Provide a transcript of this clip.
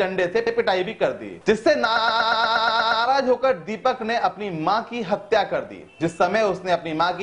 डंडे से पिटाई भी कर दी जिससे नाराज होकर दीपक ने अपनी माँ की हत्या कर दी जिस समय उसने अपनी माँ की